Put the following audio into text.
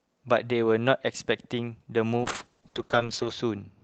but they were not expecting the move to come so soon